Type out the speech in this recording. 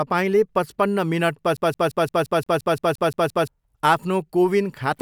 तपाईँले पचपन्न मिनटपछि आफ्नो कोविन खातामा